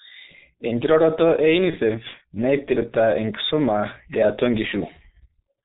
Enkiroroto e UNICEF naipirta enkisuma eatua nkishu